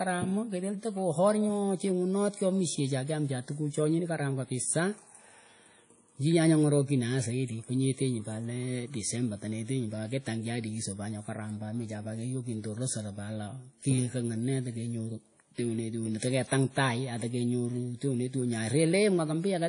karam ngoh harr nyon chenguneteh kyomishechah kyem chah tukuchah nyinih karam kabisa yiyon nyoh ngorokchinanah saidi nyetenyih pat leh december tenetenyih pat ketang chaneh ukisoh nyoh karam pat michah keyotechinih torot serah pat looh kingoroneh tekehnyoruh twin tuunih teketang tagh ekehtonyoruh tyonah tyonyah rele mwaka mpya